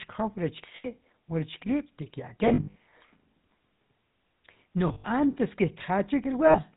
kjow rech kji' o rech kliib' xti'ya'ken, no'j antes ke xtjachik ri